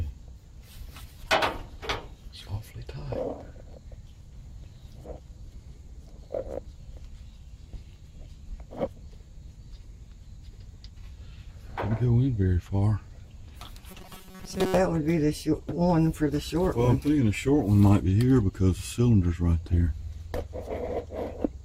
to go in very far. So that would be the one for the short well, one. Well, I'm thinking the short one might be here because the cylinder's right there.